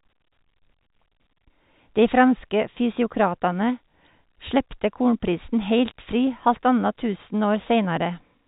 Dei franske fysiokratane slepte kornprisen heilt fri halvtanna tusenår seinare.